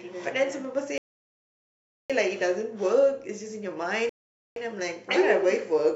but then some people say like it doesn't work it's just in your mind then I'm like what I'm like to work